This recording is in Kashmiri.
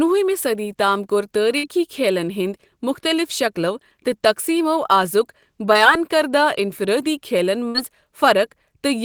وُہِمِہ صٔدی تام کوٚر تٲریٖخی کھیلَن ہٕنٛدۍ مختلف شکٕلَو تہٕ تقسیمَو آزُک بیان کردہ انفرٲدی کھیلَن منٛز فرق تہٕ